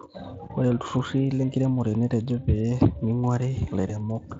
ore iltururi lenkiremore netejo pee ming'uari ilairemok